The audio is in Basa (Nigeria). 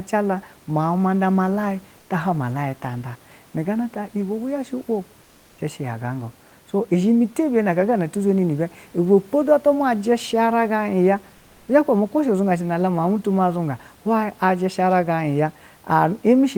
ma ma nda la ma layi ta hweyi malayi ta nda iyi obovwo zha shi wo so i zheme tebiye na ka ga ɛ zheni nu ibe, ibe po tu atamwa a ji she ra ga iya bi zha ba kuba ma kwo shizunga shi na mianun mutu ma ji she raga hwayi iye me